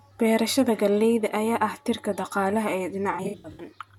Beerashada galleyda ayaa ah tiirka dhaqaalaha ee dhinacyo badan.